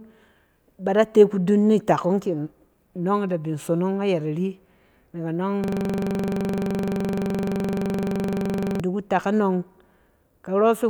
ba da te kudung ni tak ɔng kɛnɛ, nɔng i da bin sonong ayɛt ari. Nɛk anɔng, di ku tak anɔng. karɔ fi